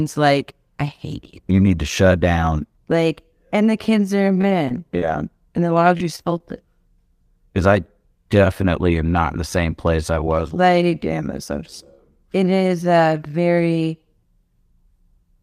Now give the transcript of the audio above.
like, I hate you. You need to shut down. Like, and the kids are men. Yeah. And the laundry's it. Because I definitely am not in the same place I was. Lady damn it. It is a very